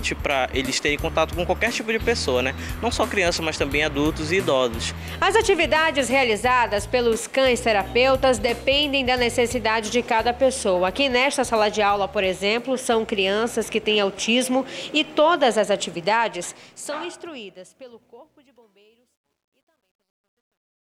para eles terem contato com qualquer tipo de pessoa, né? Não só crianças, mas também adultos e idosos. As atividades realizadas pelos cães terapeutas dependem da necessidade de cada pessoa. Aqui nesta sala de aula, por exemplo, são crianças que têm autismo e todas as atividades são instruídas pelo Corpo de Bombeiros e também pelos professores.